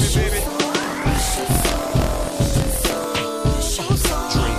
me, baby.